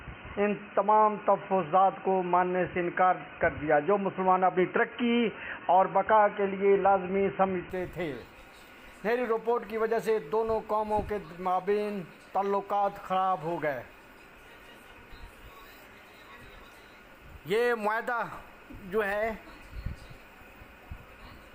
इन तमाम तफजात को मानने से इनकार कर दिया जो मुसलमान अपनी तरक्की और बका के लिए लाजमी समझते थे नेहरू रिपोर्ट की वजह से दोनों कौमों के माबेन तल्लक ख़राब हो गए ये माह जो है